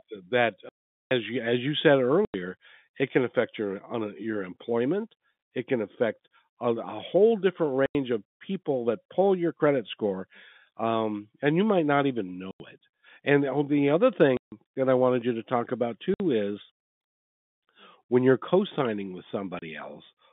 mm-hmm. that uh, as you as you said earlier it can affect your on your employment it can affect a, a, whole different range of people that pull your credit score um, and you might not even know it and the oh, other thing that i wanted you to talk about too is when you're co-signing with somebody else